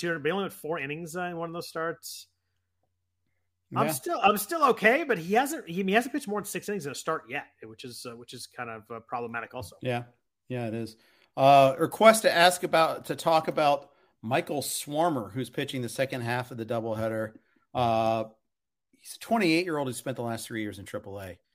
two, but he only went four innings uh, in one of those starts. Yeah. I'm still I'm still okay, but he hasn't he, he, hasn't pitched more than six innings in a start yet, which is uh, which is kind of uh, problematic also. Yeah, yeah, it is. Uh, request to ask about to talk about Michael Swarmer, who's pitching the second half of the doubleheader. Uh, he's a 28 year old who spent the last three years in AAA.